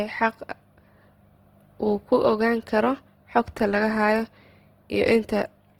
haag u kuogaan karoo hogta lagahayo iyo